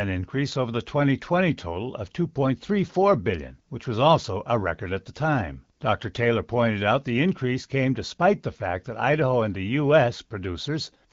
increase over the 2020 total of 2.34 billion, which was also a record at the time. Dr. Taylor pointed out the increase came despite the fact that Idaho and the U.S. producers